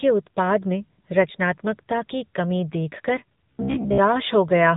के उत्पाद में रचनात्मकता की कमी देख कर मैं निराश हो गया